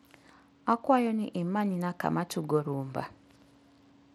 akwayo ni imanyna kama tugo rumba